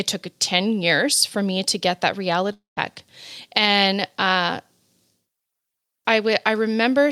It took 10 years for me to get that reality check. And uh, I, w- I remember